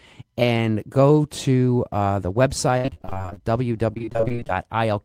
and go to uh, the website uh, www.ilcatholic.org.